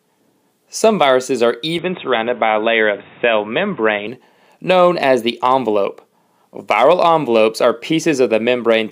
Some viruses are even surrounded by a layer of cell membrane known as the envelope. Viral envelopes are pieces of the membrane